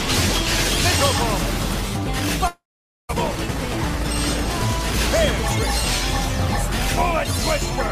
Pickle Ball! Carnival! Hair Trick! Bullet Twister!